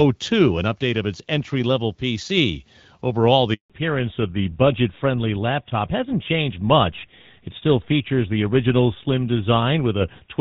2, an update of its entry level PC. Overall, the appearance of the budget friendly laptop hasn't changed much. It still features the original slim design with a